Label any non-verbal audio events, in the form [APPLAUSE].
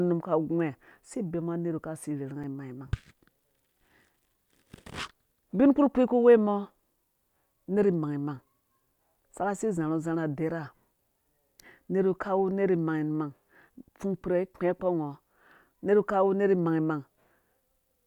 num ka ngwhe si bemu nga nerh wi kasi rherhu na mang mang [NOISE] ubin kpurkpi ku we mɔ nerh imangmang saka si zharhu zharha derha nerhwi kawu nerh imangmang pfung kpirhɛ ikpɛ kpɔ rha nga nerh wi kawu nerh imangmang